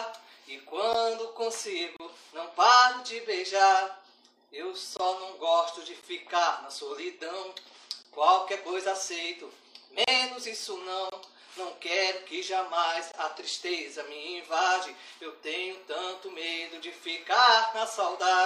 e quando consigo não paro de beijar. Eu só não gosto de ficar na solidão, qualquer coisa aceito, menos isso não. Não quero que jamais a tristeza me invade. Eu tenho tanto medo de ficar na saudade